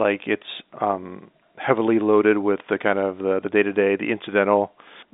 like it's um, heavily loaded with the kind of the, the day-to-day the incidental